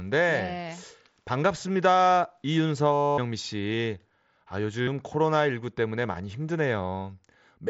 네. 반갑습니다. 이윤석, 전영미 씨. 아, 요즘 코로나19 때문에 많이 힘드네요.